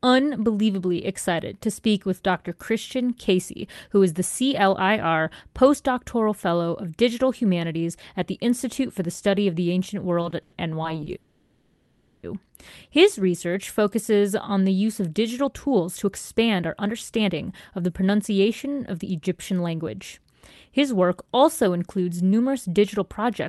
unbelievably excited to speak with Dr. Christian Casey, who is the CLIR Postdoctoral Fellow of Digital Humanities at the Institute for the Study of the Ancient World at NYU. His research focuses on the use of digital tools to expand our understanding of the pronunciation of the Egyptian language. His work also includes numerous digital projects